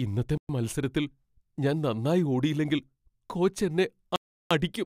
ഇന്നത്തെ മത്സരത്തിൽ ഞാൻ നന്നായി ഓടിയില്ലെങ്കിൽ കോച്ച് എന്നെ അടിക്കും.